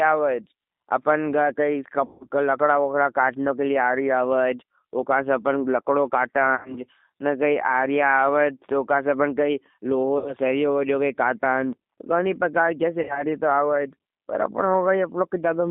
आवज। कापड़ लकड़ा-वगड़ा काटनो की आरी आवज। उकास अपन लकड़ो काटाइच, न काई आरी आवज। उकास अपन काई लोहोन शह्रीयवज्यों काटाइच। तो गर्नी प्रकार कैसे रही तो आ वाईड़ पर अपनों होगा ये अपनों कि ज़दध